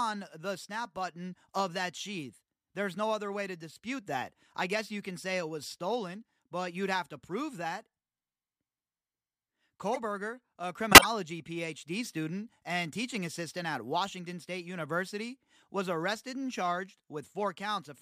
on the snap button of that sheath? There's no other way to dispute that. I guess you can say it was stolen, but you'd have to prove that. Kohberger, a criminology PhD student and teaching assistant at Washington State University, was arrested and charged with four counts of